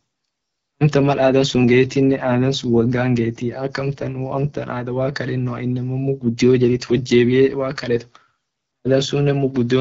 amtan mal adhan sun getine adha sun wogan getii wo amtan waq kadenoa inama muk gudio jalit wot jebie waq kadet lafsun muk gudio